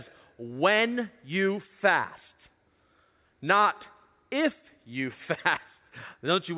When you fast, not if you fast. Don't you